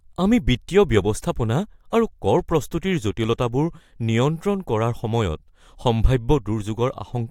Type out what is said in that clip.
আমি বিত্তীয় ব্যৱস্থাপনা আৰু কৰ প্ৰস্তুতিৰ জটিলতাবোৰ নিয়ন্ত্ৰণ কৰাৰ সময়ত সম্ভাব্য দুৰ্যোগৰ আশংকা